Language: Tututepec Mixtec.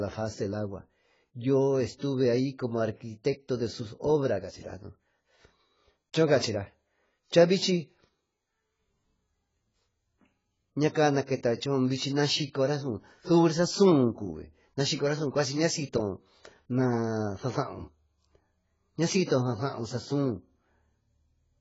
la faz del agua yo estuve hay como arquitecto de su obra, cachira nuú chavichi ñacaa maleta vichi naa skicoro suú subiri saa suún cuvi cuachi ñaa siytoo sa saaun ña siyto sasau sasúun